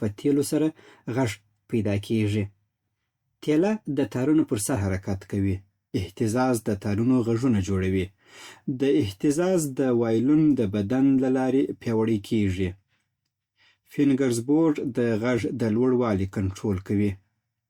په تېلو سره غږ پیدا کېږي. تېله د تارونو پر سر حرکت کوي. اهتزاز د تارونو غږونه جوړوي. دا اهتزاز د وایلون د بدن له لارې پیاوړی کېږي. فینګرزبورډ د غږ د لوړوالي کنټرول کوي.